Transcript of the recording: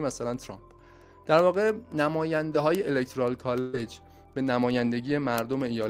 مثلا ترامپ در واقع نماینده های الکترال کالج به نمایندگی مردم ایالتشون